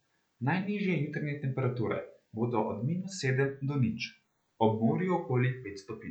Najnižje jutranje temperature bodo od minus sedem do nič, ob morju okoli pet stopinj.